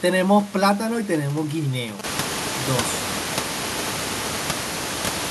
tenemos plátano y tenemos guineo. Dos.